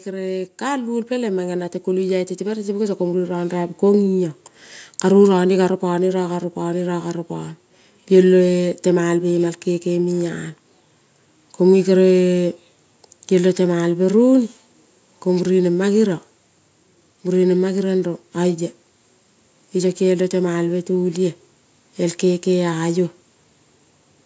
kere ka al luol peleng mang geong nate koloiai tetepe ere tetepe kosa ko munge rangraive kong nging giong. Karu rone garo pane, ra garo pane, ra garo pone piele temalve ina kekemea. Ko mue kere giempel temalve roni ko mure nema geriang, mure nema geriang rong aia piso kie le temalve talia el keke awa